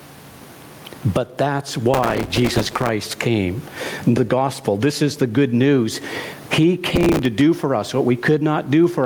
But that's why Jesus Christ came. And the gospel. This is the good news. He came to do for us what we could not do for